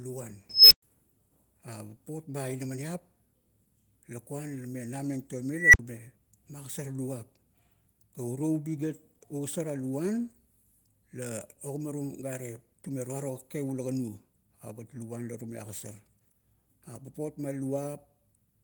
luan. A, papot ma inamaniap lakuan lame nameng toime rume magasaar luap. Ga urio ubi gat, ugasar a laun, la ogimarung gare, tume turo kakep ulakanu avat luan la tume agosar. Papot ma luvap,